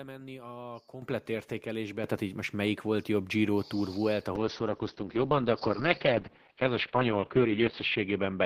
belemenni a komplett értékelésbe, tehát így most melyik volt jobb Giro Tour Vuelta, ahol szórakoztunk jobban, de akkor neked ez a spanyol kör így összességében